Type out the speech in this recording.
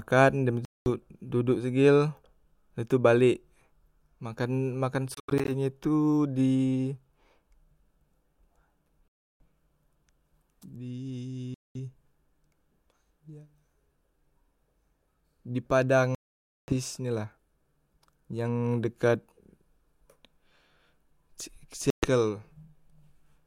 makan, dem tu dodok segel dah tu balek, makan makan sore e tu di di di padang tamsis nila yang dekat sir sirkel